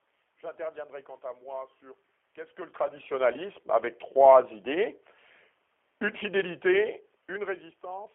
J'interviendrai quant à moi sur qu'est-ce que le traditionalisme avec trois idées. Une fidélité, une résistance